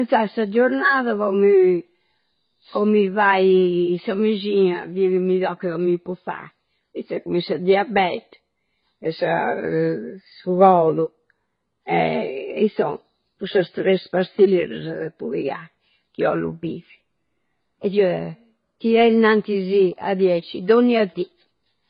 cummenzai sa giornada, po mi pi. Po mi fai sa meigia mi toccada a mi buffai. Finza po su diabete e sa su coru e e insomma! Cussa tres pastigliasa da deppu pigai chi ollu bivi. E die tirai innanti diacci dogna dì.